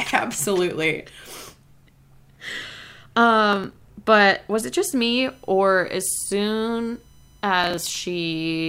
Absolutely. Um, but was it just me, or as soon as she